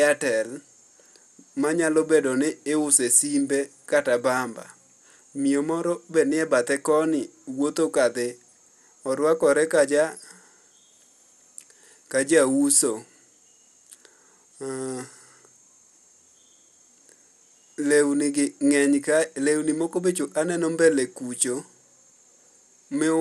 artel manyalo bedo ni use simbe kata bamba .Miyo moro be nie bathe kodni wuotho ka dhi orwakore ka ja ka ja uso. Lewni gi ng'eny ka lewni moko be cho aneno mbele kucho